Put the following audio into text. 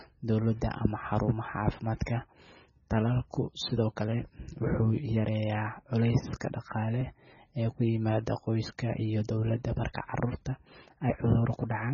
dowladda ama xarumaha caafimaadka. Tallaalku sidoo kale wuxuu yareeyaa culayska dhaqaale ee ku yimaada qoysaska iyo dowladda marka carruurta ay cudurro ku dhacaan.